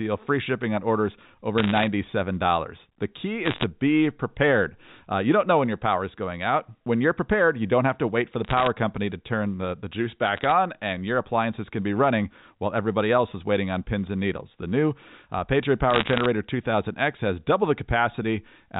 deal, free shipping on orders over $97. The key is to be prepared. Uh, you don't know when your power is going out. When you're prepared, you don't have to wait for the power company to turn the, the juice back on, and your appliances can be running while everybody else is waiting on pins and needles. The new uh, Patriot Power Generator 2000X has double the capacity